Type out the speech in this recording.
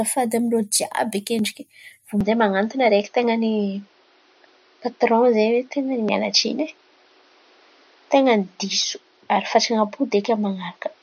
azafady amin'ôlo jiàby akendriky. Avy iô amin'izay man̈aton̈o araiky ten̈a ny patron zen̈y mialatsin̈y e, ten̈a ny diso ary efa tsy han̈ampody eky amin'ny man̈araka.